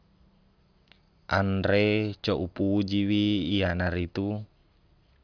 Anre coq upujiwi, iyanaritu